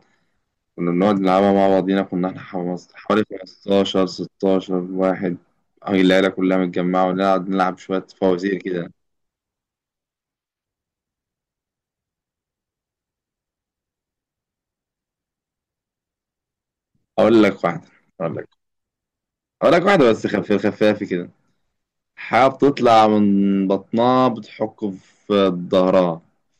كنا بنقعد نلعبها مع بعضينا كنا إحنا خمس- حوالي خمستاشر ستاشر واحد أهي العيلة كلها متجمعة ونلعب نلعب شوية فوازير كده أقول لك واحدة أقول لك أقول لك واحدة بس خف- خفافي كده حاجة بتطلع من بطنها بتحك في ظهرها